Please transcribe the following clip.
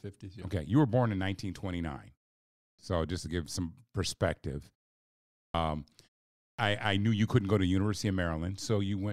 fifties. Yeah. Okay. You were born in 1929. So just to give some perspective. Um, I, I knew you couldn't go to University of Maryland, so you went